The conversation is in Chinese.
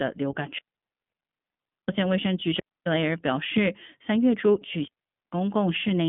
的流感传县卫生局长雷尔表示，三月初取公共室内